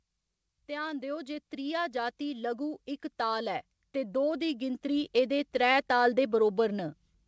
ध्यान देओ जे त्रिया जाति लघु इक ताल ऐ ते दो दी गिनतरी एह्‌‌‌दे त्रै ताल दे बरोबर न।